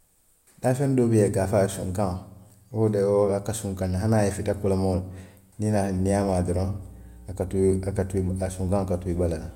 Daafeŋ doo bi jee i ka a fo a ye sunkaŋo, wo de wo ka sunkaŋ ne, hani a ye i fita kolomoo la niŋ i naata niŋ i ye a maa doroŋ, a ka tuu a katuu a sunkaŋo ka tu i bala le.